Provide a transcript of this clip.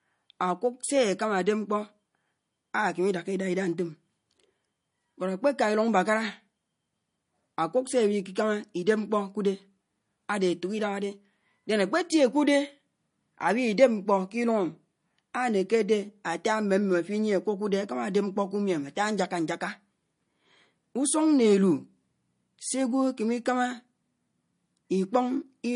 ákùk sé ákámá ádéb mkpó ákémì dáká ídá, ídá ñtòm but ákpéká ìlùñ mbáráká ákuk séwíkínámá ídéb mkpó kùdé ádé éfòk idáhádé then ákpétié kùdé áwidéb mkpó kilùnm ánéké adé átá mmém, mmém áfíyie ákùk kùdé ákámá ádéb mkpó kùmiém áfá ñjáká ñjáká. Ùsùn né élù ségwò ákémé íkámá ikpóñ